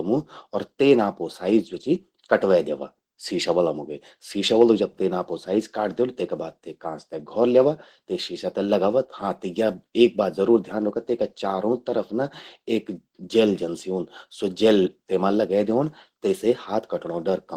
मूं। अर ते नापो साइज ज्वो चि कटवे द्यवा, शीशा वला मुगे। शीशा वलु जब ते नापो साइज काट द्योलु, तेका बाद ते कांच ते घौर ल्यावा, ते शीशा ते लगावा। हां त या एक बात जरूर ध्यान रौखा, तेका चारों तरफ ना एक जेल जन सि ऊंद। स्वो जेल तेमा लगे द्योंण, तेसे हाथ कटणों डर